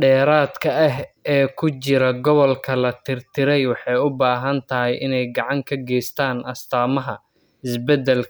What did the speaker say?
dheeraadka ah ee ku jira gobolka la tirtiray waxay u badan tahay inay gacan ka geystaan ​​astaamaha isbeddelka